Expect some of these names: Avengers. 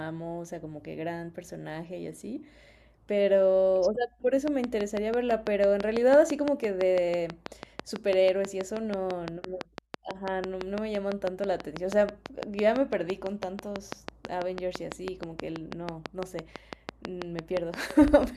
amó, o sea, como que gran personaje y así. Pero, o sea, por eso me interesaría verla, pero en realidad así como que de superhéroes y eso no, no, me- ajá, no, no me llaman tanto la atención. O sea, ya me perdí con tantos Avengers y así, como que el- no, no sé, mm, me pierdo.